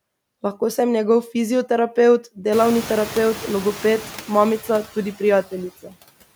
Lahko sem njegov fizioterapevt, delavni terapevt, logoped, mamica, tudi prijateljica.